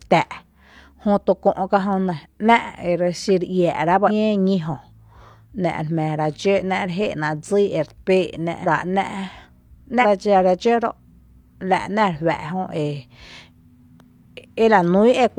etⱥⱥ’ jötu kö’ ká’ jónɇ ‘nⱥ´ erexí re iⱥⱥ’ ráa’ bá ‘ñée ñíjö, ‘nⱥ´ re jmⱥⱥ ráa’ dxǿ ‘nⱥ´ re jé’ ná’ dsí erepee’ ‘nⱥ´ ‘nⱥ´, ‘nⱥ´ dxara dxǿ ro’ la’ ‘nⱥⱥ re juⱥ’ ela nún ekú